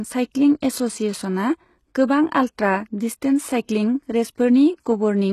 cycling एस'सिएशना गोबां ultra distance cycling रेसफोरनि गबर्निं